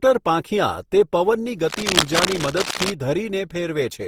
Rotor પાંખિયા તે પવનની ગતિઊર્જાની મદદથી ધરીને ફેરવે છે.